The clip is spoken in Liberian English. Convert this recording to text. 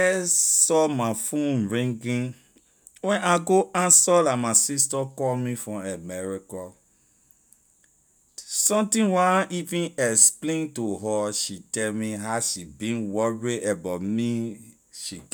saw my phone ringing when I go answer la my sister calling me from america something where I even explain to her she tell me how she been worry abor me she